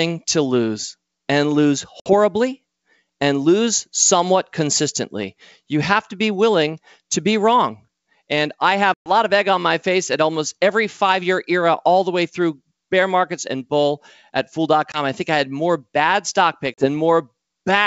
to lose and lose horribly and lose somewhat consistently. You have to be willing to be wrong. And I have lot of egg on my face at almost every five year era, all the way through bear markets and bull at fool.com. I think I had more bad stock picks and more